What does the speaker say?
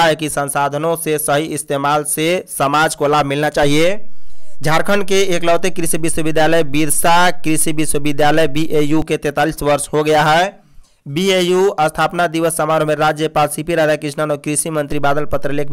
है कि संसाधनों से सही इस्तेमाल से समाज को लाभ मिलना चाहिए झारखंड के एकलौते कृषि विश्वविद्यालय बिरसा कृषि विश्वविद्यालय बी के तैतालीस वर्ष हो गया है बी स्थापना दिवस समारोह में राज्यपाल सीपी राधाकृष्णन और कृषि मंत्री बादल पत्रलेख